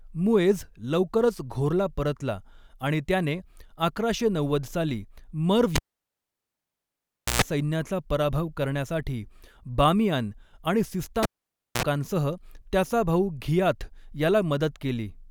मुएझ लवकरच घोरला परतला आणि त्याने, अकराशे नव्वद साली मर्व्ह सैन्याचा पराभव करण्यासाठी बामियान आणि सिस्तानच्या शासकांसह, त्याचा भाऊ घियाथ याला मदत केली.